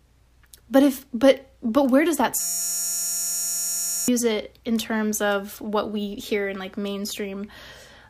but if but but where does that use it in terms of what we hear in like mainstream